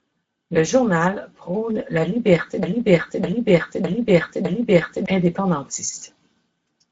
Le journal prône la liberté de indépendantistes.